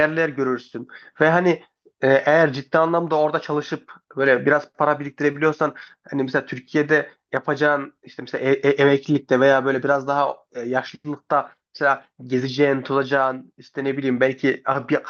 yerler görürsün. Ve hani e, eğer ciddi anlamda orada çalışıp böyle biraz para biriktirebiliyorsan hani mesela Türkiye'de yapacağın işte mesela e- e- emeklilikte veya böyle biraz daha e, yaşlılıkta mesela gezeceğin, tozacağın işte ne bileyim belki ah, bir